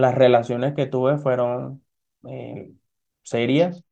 relaciones que tuve fueron eh, serias. Creo